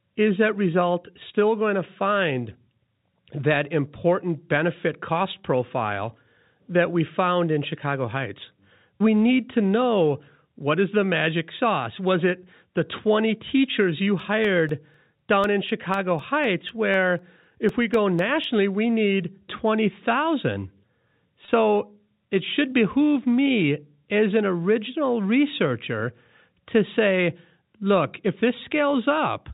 is that result still going to find that important benefit cost profile that we found in Chicago Heights? We need to know what is the magic sauce? Was it the 20 teachers you hired down in Chicago Heights, where if we go nationally, we need 20,000? So it should behoove me as an original researcher to say, look, if this scales up,